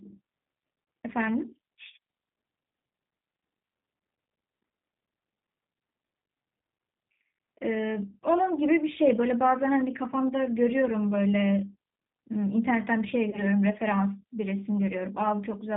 efendim e, onun gibi bir şey böyle bazen hani kafamda görüyorum böyle m, internetten bir şey görüyorum referans bir resim görüyorum. Aa bu çok güzel